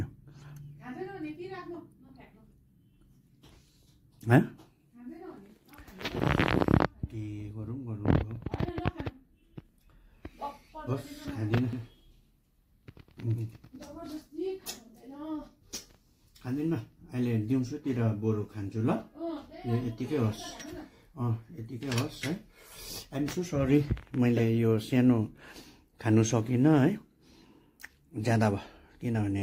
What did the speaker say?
के गरौँ गरौँ बस खाँदिनँ खाँदिनँ अहिले दिउँसोतिर बरु खान्छु ल यो यतिकै होस् अँ यतिकै होस् है आइम सो सरी मैले यो सानो खानु सकिनँ है ज्यादा भयो किनभने